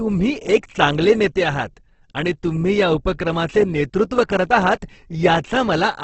तुम्ही एक चांगले नेते आहात आणि तुम्ही या उपक्रमाचे नेतृत्व करत आहात याचा मला